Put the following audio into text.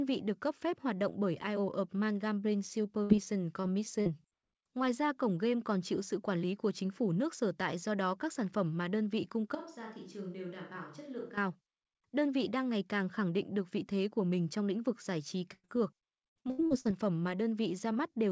vị được cấp phép hoạt động bởi IO of Man Gambling Supervision Commission. Ngoài ra, cổng game còn chịu sự quản lý của chính phủ nước sở tại do đó các sản phẩm mà đơn vị cung cấp ra thị trường đều đảm bảo chất lượng cao. Đơn vị đang ngày càng khẳng định được vị thế của mình trong lĩnh vực giải trí cá cược. Mỗi một sản phẩm mà đơn vị ra mắt đều